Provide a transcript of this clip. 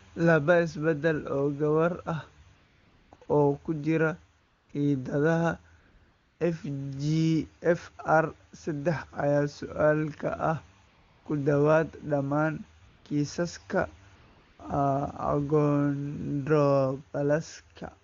Laba isbeddel oo gaar ah oo ku jira hiddaha FGFR sedaax ayaa mas'uul ka ah ku dhawaad ​​dhammaan kiisaska achondroplasiga.